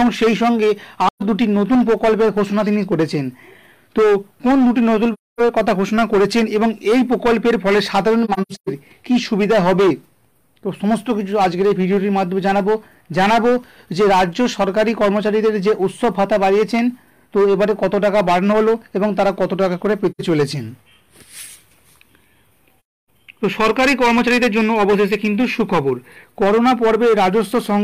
সেই সঙ্গে দুটি নতুন প্রকল্পের ঘোষণা তিনি করেছেন তো কোন দুটি নতুন প্রকল্পের কথা ঘোষণা করেছেন এবং এই প্রকল্পের ফলে সাধারণ মানুষের কি সুবিধা হবে তো সমস্ত কিছু আজকের এই ভিডিওটির মাধ্যমে জানাবো জানাবো যে রাজ্য সরকারি কর্মচারীদের যে উৎসব ভাতা বাড়িয়েছেন তো এবারে কত টাকা বাড়ানো হলো এবং তারা কত টাকা করে পেতে চলেছেন তো সরকারি কর্মচারীদের জন্য অবশেষে কিন্তু সুখবর করোনা পর্বে রাজস্ব সংঘ